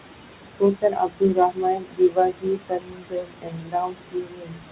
Sultan Abdul Rahman Devagi Sanmugam and Lau Siew Mei